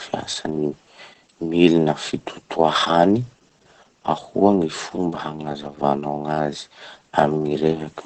ny milina fitotoa hany? Ahoa gny fomba hagnazavanao gn'azy amy gny rehaky